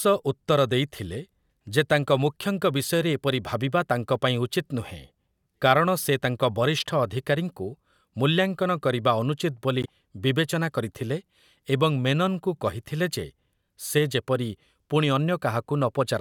ଉତ୍ତର ଦେଇଥିଲେ ଯେ ତାଙ୍କ ମୁଖ୍ୟଙ୍କ ବିଷୟରେ ଏପରି ଭାବିବା ତାଙ୍କ ପାଇଁ ଉଚିତ ନୁହେଁ, କାରଣ ସେ ତାଙ୍କ ବରିଷ୍ଠ ଅଧିକାରୀଙ୍କୁ ମୂଲ୍ୟାଙ୍କନ କରିବା ଅନୁଚିତ୍‌ ବୋଲି ବିବେଚନା କରିଥିଲେ, ଏବଂ ମେନନଙ୍କୁ କହିଥିଲେ ଯେ ସେ ଯେପରି ପୁଣି ଅନ୍ୟ କାହାକୁ ନପଚାରନ୍ତୁ